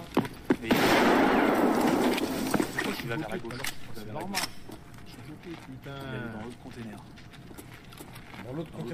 Mais il est. Il va vers la gauche. C'est normal. Je suis putain. Il est dans l'autre container. Dans l'autre container